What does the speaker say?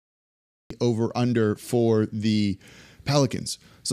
the over under for the Pelicans. So,